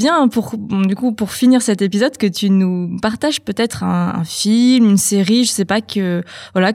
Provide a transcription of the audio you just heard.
bien, pour du coup, pour finir cet épisode, que tu nous partages peut-être un, film, une série, je sais pas que voilà